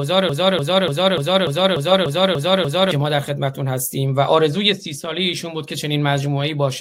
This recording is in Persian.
که ما در خدمتون هستیم و آرزوی سی ساله ایشون بود که چنین مجموعه باشه